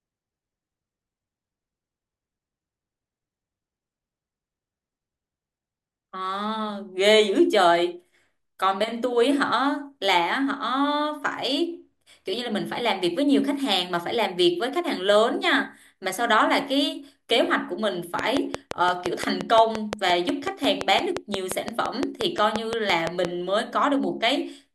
ờ ghê dữ trời. Còn bên tôi họ là họ phải kiểu như là mình phải làm việc với nhiều khách hàng mà phải làm việc với khách hàng lớn nha. Mà sau đó là cái kế hoạch của mình phải ờ, kiểu thành công và giúp khách hàng bán được nhiều sản phẩm thì coi như là mình mới có được một cái